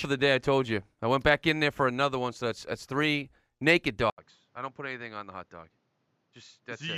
for the day. I told you. I went back in there for another one, so that's that's three naked dogs. I don't put anything on the hot dog. Just that's so it.